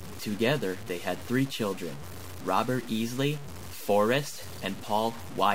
Together they had three children, Robert Easley, Forrest, and Paul